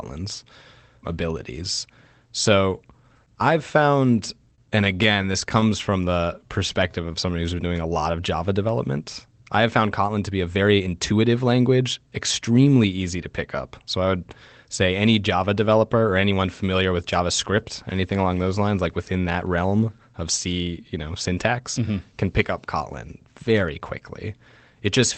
Kotlin's abilities. So I've found, and again, this comes from the perspective of somebody who's been doing a lot of Java development. I have found Kotlin to be a very intuitive language, extremely easy to pick up. So I would say any Java developer or anyone familiar with JavaScript, anything along those lines, like within that realm of C, you know, syntax, mm-hmm. can pick up Kotlin very quickly. It just